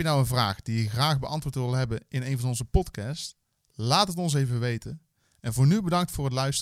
je nou een vraag die je graag beantwoord wil hebben in een van onze podcasts? Laat het ons even weten. En voor nu bedankt voor het luisteren.